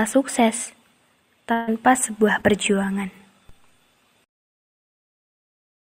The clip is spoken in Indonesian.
sukses tanpa sebuah perjuangan.